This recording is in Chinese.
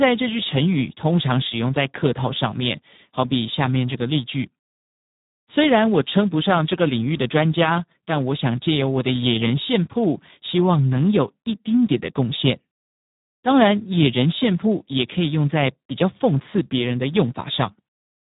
在这句成语通常使用在客套上面，好比下面这个例句：虽然我称不上这个领域的专家，但我想借由我的野人献铺，希望能有一丁点的贡献。当然，野人线曝也可以用在比较讽刺别人的用法上，